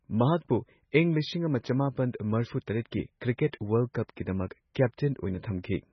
ꯃꯍꯥꯛꯄꯨ ꯏꯪ ꯂꯤꯁꯤꯡ ꯑꯃ ꯆꯃꯥꯄꯟꯃꯔꯐꯨ ꯇꯔꯦꯠꯀꯤ ꯀ꯭ꯔꯤꯀꯦꯠ ꯋꯥꯔꯜꯗ ꯀꯞꯀꯤꯗꯃꯛ ꯀꯦꯞꯇꯦꯟ ꯑꯣꯏꯅ ꯊꯝꯈꯤ꯫